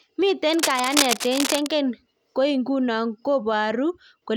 Miten kayanet eng chegen, ko igunon koparur